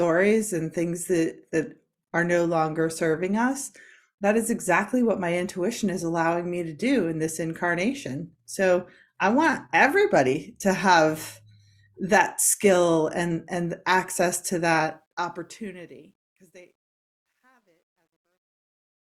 stories and things that, that are no longer serving us. That is exactly what my intuition is allowing me to do in this incarnation. So I want everybody to have that skill and and access to that opportunity because they have it as a birthright